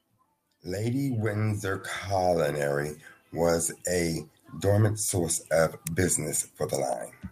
Lady Windsor Colliery was a dominant source of business for the line.